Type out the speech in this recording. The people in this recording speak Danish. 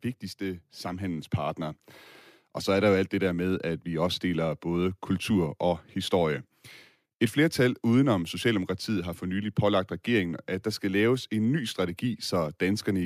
vigtigste samhandelspartner. Og så er der jo alt det der med, at vi også deler både kultur og historie. Et flertal udenom Socialdemokratiet har for nylig pålagt regeringen, at der skal laves en ny strategi, så danskerne